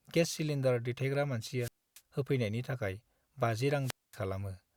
gas cylinder दैथायग्रा मानसिया होफैनायनि थाखाय 50 रां खालामो